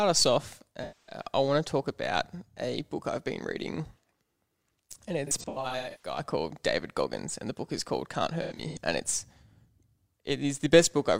us off, I want to talk about a book I've been reading, and it's by a guy called David Goggins, and the book is called "Can't Hurt Me," and it's it is the best book I've